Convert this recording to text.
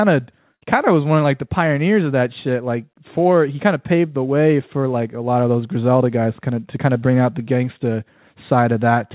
of kind of was one of like the pioneers of that shit. Like for he kind of paved the way for like a lot of those Griselda guys, kind of to kind of bring out the gangsta side of that